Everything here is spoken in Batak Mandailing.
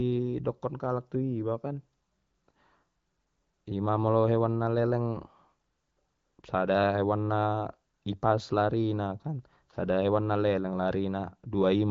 idokkon kalak tu iba, ima molo hewan na leleng sada hewan na ipas lari na kan sada hewan na leleng larina dua